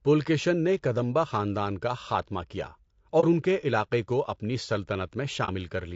پُلکیشن نے کدمبا خاندان کا خاتمہ کیا، اور ان کے علاقے کو اپنی سلطنت میں شامل کر